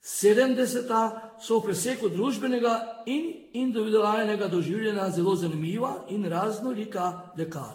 Sedemdeseta so v preseku družbenega in individualnega doživljanja zelo zanimiva in raznolika dekada.